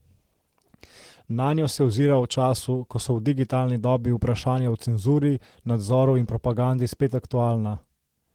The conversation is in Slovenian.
Nanjo se ozira v času, ko so v digitalni dobi vprašanja o cenzuri, nadzoru in propagandi spet aktualna.